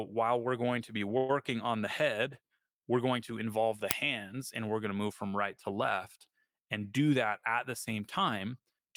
while we're going to be working on the head, we're going to involve the hands and we're going to move from right to left and do that at the same time